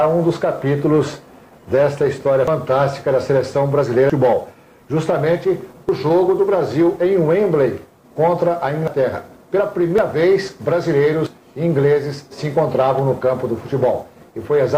um dos capítulos desta história fantástica da seleção brasileira futebol. Justamente o jogo do Brasil em Wembley contra a Inglaterra. Pela primeira vez, brasileiros e ingleses se encontravam no campo do futebol e foi